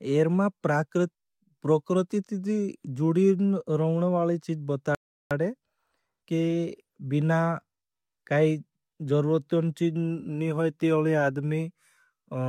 एर मां प्राकरत, प्रकरतिति जुड़ी रहना वाली चीज़ बताडे। के बिना काई जरूरत चीज़ नहीं होई, ते वोले आदमी